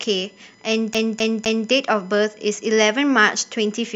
K and date of birth is eleven March twenty